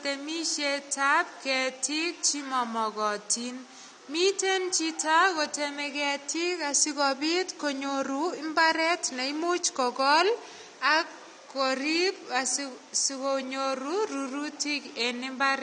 kotemisietab ketiik che mamagatin. Miten chito koteme ketiik asigopit konyoru imbaret ne imuch kogol ak korip asigonyoru rurutik en